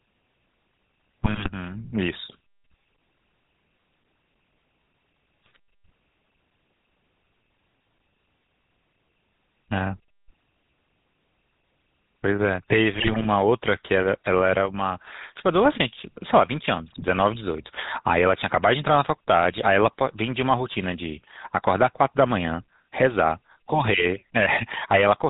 Uhum, isso. É. Pois é. Teve uma outra que era, ela era uma, tipo, adolescente, sei lá, 20 anos, dezenove dezoito Aí ela tinha acabado de entrar na faculdade, aí ela po- vem de uma rotina de acordar 4 da manhã, rezar, correr. é. Aí ela